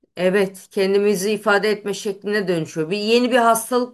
Evet kendimizi ifade etme şekline dönüşüyor. Bir yeni bir hastalık